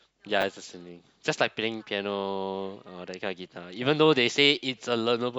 ya just like playing piano or that kind of guitar even though they say it's a learnable